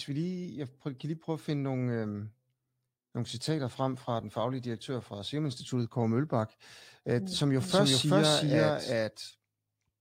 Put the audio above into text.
vi lige, jeg prøver, kan lige prøve at finde nogle, øh, nogle citater frem fra den faglige direktør fra Serum Instituttet, Kåre Mølbak, øh, mm. som jo først siger, at